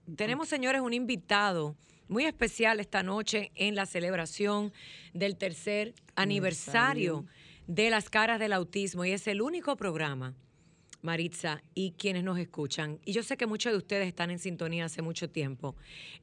Tenemos, señores, un invitado muy especial esta noche en la celebración del tercer aniversario de Las Caras del Autismo y es el único programa, Maritza, y quienes nos escuchan, y yo sé que muchos de ustedes están en sintonía hace mucho tiempo,